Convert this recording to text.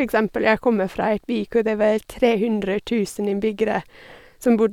eksempel, jeg kommer fra et by hvor det er vel tre hundre tusen innbyggere som